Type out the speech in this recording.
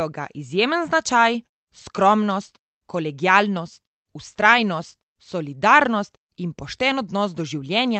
ga izjemen značaj, skromnost, kolegialnost, vztrajnost, solidarnost in pošten odnos do življenja